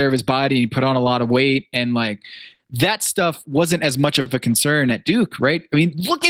of his body, he put on a lot of weight, and like that stuff wasn't as much of a concern at Duke, right? I mean, look at